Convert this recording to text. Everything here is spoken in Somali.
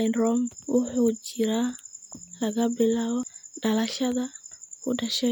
syndrome wuxuu jiraa laga bilaabo dhalashada (ku dhashay)